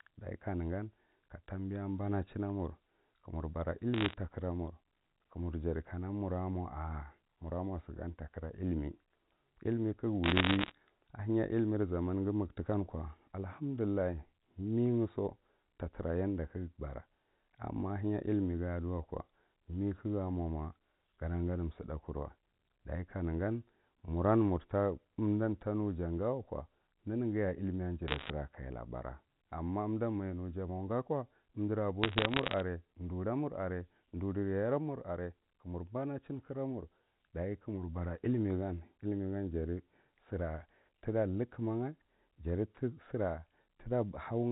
dachi kanegan ka tambia bana shin amur ka mur bara illimi ta kura mur ka mur jadi kana mmur mo a’ a’ mur mo sigan ta kira illimi, illimi kagu wurighi ihenya illimi zamangh ma ga tikan ko allahamdullah me ga so ta tra yadda ka ga bara ama ahenya illimghi adaciwa ko me ga so gada gadi sidakurwa itachi kanegan miran murta umdan tane kana jan gawa ko neneghiyaye umdan illimiyan jata tra kaja la bara, amma umdan majenu ja mo gakow, umda boheya mur are jiuri mur are, duri yaya mur are ka mur abachin kra mur dachi ka mur bara illimi gan, illimi gan jati. Sira tita ludkagha, jati sira tit ahau